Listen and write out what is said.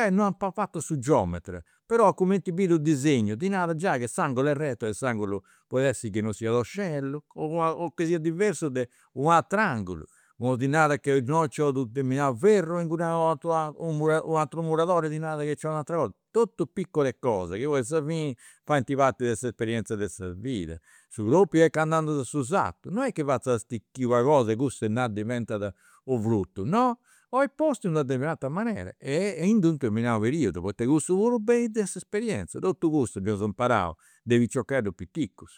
non apa fatu su geometra però cumenti biri u' disegnu ti narat giai che s'angolo è retto e s'angulu podit essi chi non siat oscellu o o chi siat diversu de u' ateru angulu, unu ti narat ca nci 'olit u' determinatu ferru e ingudanis u ateru muradori ti narat ca nci 'olit u' atera cosa, totu piccole cose chi poi a sa fini faint parti de s'esperienzia de sa vida. Su propriu est candu andas a su sartu, non est chi fatzat a stichiri una cosa e cussa diventat u' frutu, no, 'olit postu in d'una determinata manera e in d'unu determinau periudu poita cussu puru benit de s'esperienzia, totu cussu dd'eus imparau de piciocheddus piticus,